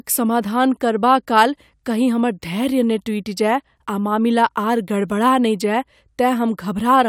समाधान करबा काल कहीँ हमर धैर्य ने टूटि जाय आ मामिला आर गड़बड़ा ने जाए तेँ हम घबरा